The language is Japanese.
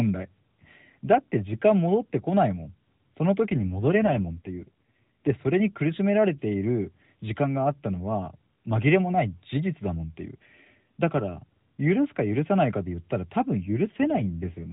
来。だって時間戻ってこないもんその時に戻れないもんっていう。でそれに苦しめられている時間があったのは紛れもない事実だもんっていうだから許すか許さないかで言ったら多分許せないんですよね